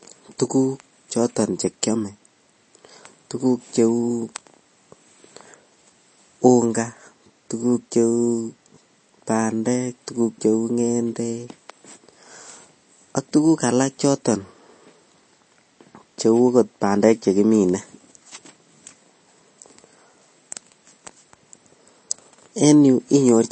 tukuk chotonchekiome, tukuk cheu unga, tukuk cheu bandek, tukuk cheu ng'endek ak tukuk alak choton cheuu okot bandek chekimine, en yuu